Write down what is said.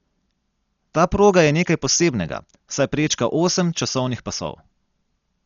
Ta proga je nekaj posebnega, saj prečka osem časovnih pasov.